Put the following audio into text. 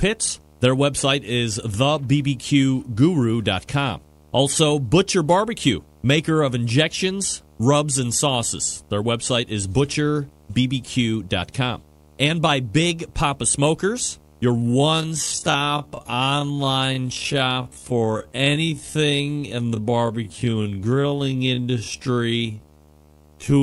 pits. Their website is thebbqguru.com. Also, Butcher Barbecue, maker of injections, rubs, and sauces. Their website is butcherbbq.com. And by Big Papa Smokers, your one stop online shop for anything in the barbecue and grilling industry to